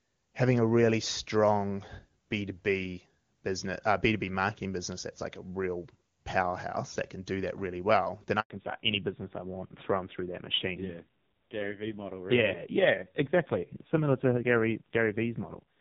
having a really strong B2B business, B2B uh, marketing business that's like a real powerhouse that can do that really well, then I can start any business I want and throw them through that machine. Yeah. Gary Vee model, really. Yeah, yeah, exactly. similar to Gary Gary Vee's model.